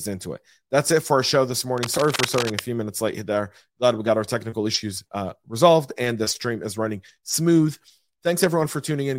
into it. That's it for our show this morning. Sorry for starting a few minutes late there. Glad we got our technical issues uh, resolved and the stream is running smooth. Thanks everyone for tuning in.